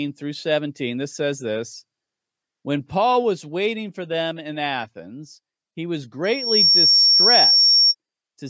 through 17, this says this When Paul was waiting for them in Athens, he was greatly distressed to